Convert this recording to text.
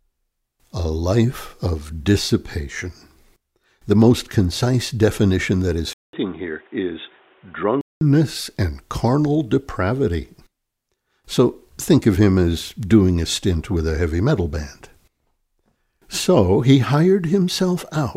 A life of dissipation. The most concise definition that is fitting here is drunkenness and carnal depravity. So think of him as doing a stint with a heavy metal band. So he hired himself out